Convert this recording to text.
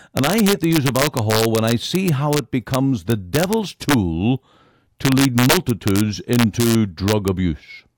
And I hate the use of alcohol when I see how it becomes the devil's tool to lead multitudes into drug abuse.